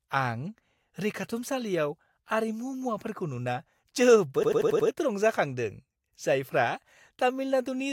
आं रैखाथुमसालियाव आरिमु मुवाफोरखौ नुना जोबोद रंजाखांदों, जायफ्रा तामिलनाडुनि